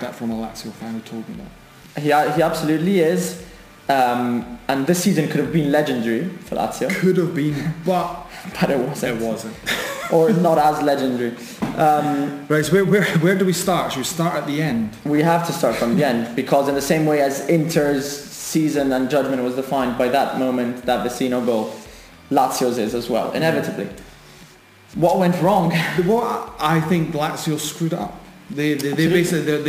that from a Lazio fan who told me that. He, uh, he absolutely is. Um, and this season could have been legendary for Lazio. Could have been, but but it wasn't. It wasn't, or not as legendary. Um, right. So where, where where do we start? Should we start at the end? We have to start from the end because in the same way as Inter's season and judgment was defined by that moment, that Vecino goal. Lazio's is as well, inevitably. What went wrong? I think Lazio screwed up. They, they, they basically they, they